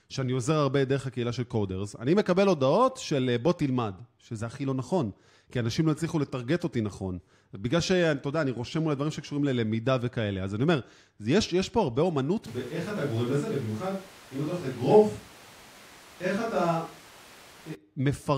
שאני עוזר הרבה דרך הקהילה של קודרס, אני מקבל הודעות של בוא תלמד, שזה הכי לא נכון, כי אנשים לא הצליחו לטרגט אותי נכון. בגלל שאתה יודע, אני רושם מול הדברים שקשורים ללמידה וכאלה. אז אני אומר, יש, יש פה הרבה אומנות באיך אתה גורם לזה, ובמיוחד אם אתה הולך לגרוף, איך אתה אה, מפרמל